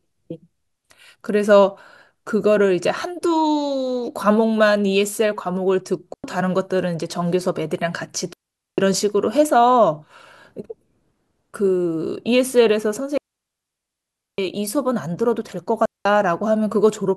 그래서 그거를 이제 한두 과목만 ESL 과목을 듣고 다른 것들은 이제 정규 수업 애들이랑 같이 이런 식으로 해서 그 ESL에서 선생님들이 이 수업은 안 들어도 될 것 같다라고 하면 그거 졸업하고